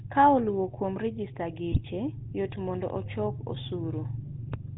Kaoluo kuom rejesta geche ,yot mondo ochok osuru